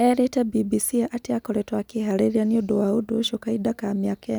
Erĩte BBC atĩ akoretwo akĩharĩria nĩundo wa ũndo ũcio kahinda ka miaka